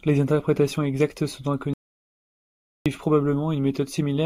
Les interprétations exactes sont inconnues, suivent probablement une méthode similaire